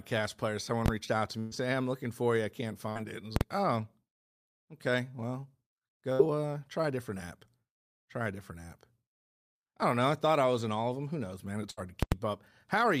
podcast players. Someone reached out to me. They say, hey, I'm looking for you. I can't find it. And I was like, oh, okay. Well, go uh, try a different app. Try a different app. I don't know. I thought I was in all of them. Who knows, man? It's hard to keep up. How are you